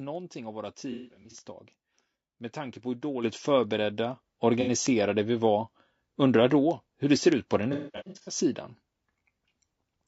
någonting av våra tidigare misstag? Med tanke på hur dåligt förberedda, organiserade vi var Undrar då hur det ser ut på den ukrainska sidan.